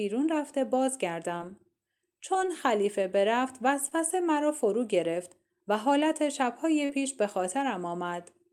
بیرون رفته بازگردم. چون خلیفه برفت وسوسه مرا فرو گرفت و حالت شبهای پیش به خاطرم آمد.